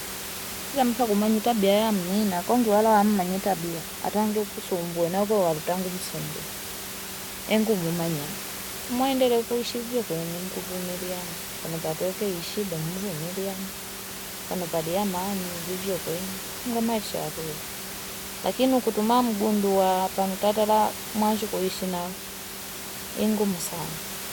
Kila mtuwa kumanyitabia ya mnina, kongu wala wamanyitabia. Atange kusumbwe na uko walutangu msumbwe. Engu mwumanyana. Mwaendele kuhishi vio kwenye mkufumiliana. Kwa nopatoke ishida mvumiliana. Kwa nopaliamani vivio kwenye. Nge maisha kuyo. Lakinu kutumaa mkundu wa panu tatala mwanju kuhishi na Engumu sana.